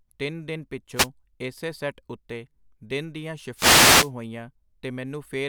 ਤਿੰਨ ਦਿਨ ਪਿਛੋਂ ਏਸੇ ਸੈੱਟ ਉਤੇ ਦਿਨ ਦੀਆਂ ਸ਼ਿਫਟਾਂ ਸ਼ੁਰੂ ਹੋਈਆਂ ਤੇ ਮੈਨੂੰ ਫੇਰ